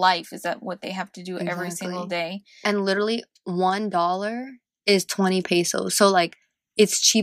life is that what they have to do exactly. every single day and literally one dollar is 20 pesos so like it's cheap